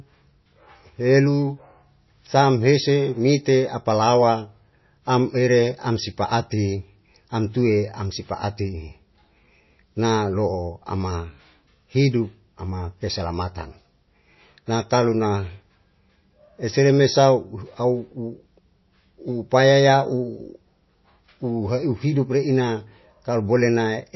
helu sam hese mite apalawa am ire am sipaati am tue am sipaati na lo'o ama hidup ama keselamatan na talu na eseri me sau uhu au u u payayu u he'u hidup re'i na kalu bole na